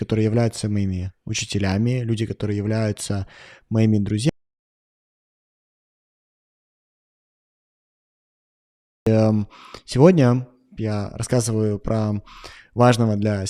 которые являются моими учителями, люди, которые являются моими друзьями, эм, сегодня я рассказываю про важного для